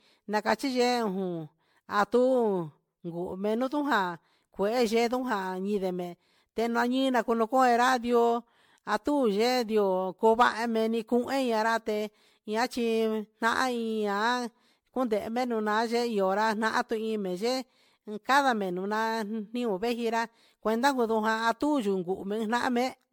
na cachi yee atuu juhumenu tujaa cuehe yee ndu jaha yidemee tenuan ɨɨ na colocoo ra ndioo atu yee ndioo coo vaha nee cuhe ra yee chi taha i an jundehe menunaa yee io ra nahan turyɨɨ ne mee cada menunaa niu viu ji ra cuenda guedura a tu yu cuhu nahan mee.